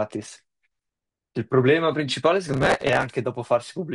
gratis. Il problema principale, secondo me, è anche dopo farsi